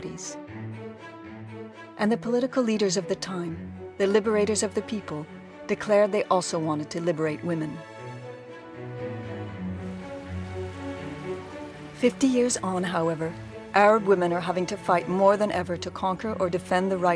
bodies. And the political leaders of the time, the liberators of the people, declared they also wanted to liberate women. Fifty years on, however, Arab women are having to fight more than ever to conquer or defend the rights